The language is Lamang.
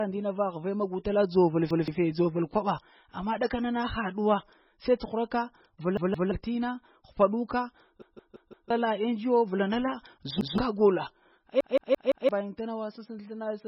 nda li na va hvo magu t'lo, dzovəl fefe, dzovəl kwaɓa, amma ɗakana na ha ɗuwa, se cuhuraka vlaɗa vla t’ inna, həpaɗuka? Sassa la ngo vlana la zuka gola eh sa sna bayin tana wa se seŋ sna